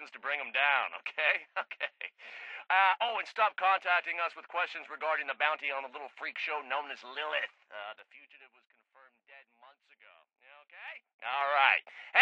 to bring them down, okay? Okay. Uh, oh, and stop contacting us with questions regarding the bounty on the little freak show known as Lilith. Uh, the fugitive was confirmed dead months ago, okay? All right.